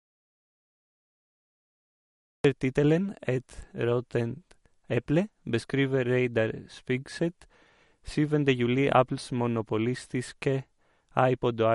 tittelen «Et råttent eple» beskriver Reidar Spigseth 7. juli Apples monopolistiske iPod- og